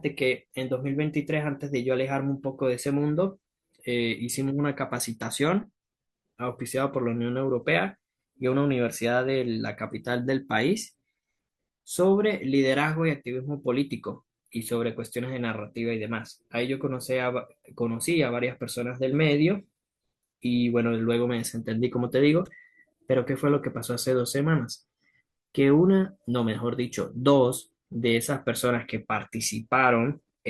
que en 2023, antes de yo alejarme un poco de ese mundo, eh, hicimos una capacitación auspiciada por la Unión Europea y una universidad de la capital del país sobre liderazgo y activismo político y sobre cuestiones de narrativa y demás. Ahí yo conocí a, va- conocí a varias personas del medio y bueno, luego me desentendí, como te digo, pero ¿qué fue lo que pasó hace dos semanas? Que una, no, mejor dicho, dos de esas personas que participaron